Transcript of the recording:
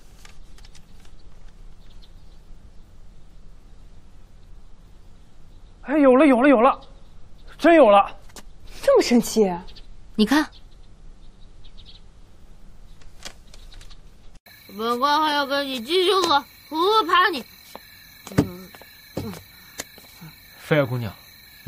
哎，有了，有了，有了，真有了！这么神奇，你看，本官还要跟你继续喝，我怕你。菲儿姑娘，